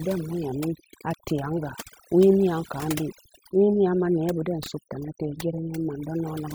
mo'on nyami ate'anga wemiyan ka'anbe wemiyan ma nebu den sogkanate geran nyam mandon banagon